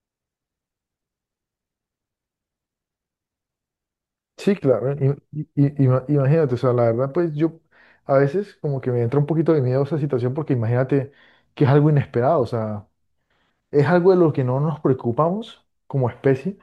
Sí, claro. im- i- i- ima- imagínate, o sea, la verdad, pues yo a veces como que me entra un poquito de miedo esa situación porque imagínate que es algo inesperado, o sea, es algo de lo que no nos preocupamos como especie,